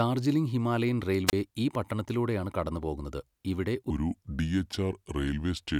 Darjeeling Himalayan railway ഈ പട്ടണത്തിലൂടെയാണ് കടന്നുപോകുന്നത്, ഇവിടെ ഒരു ഡിഎച്ച്ആർ റെയിൽവേ